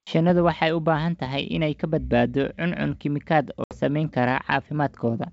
Shinnidu waxay u baahan tahay inay ka badbaado cuncun kiimikaad saamayn kara caafimaadkooda.